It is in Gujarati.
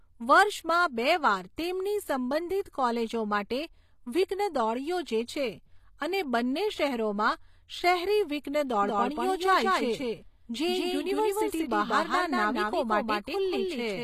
વર્ષમાં બે વાર તેમની સંબંધિત કોલેજો માટે વિઘ્ન દોડ યોજે છે અને બંને શહેરોમાં શહેરી વિઘ્ન દોડ પણ યોજાય છે, જે યુનિવર્સિટી બહારના નાવિકો માટે ખુલ્લી છે.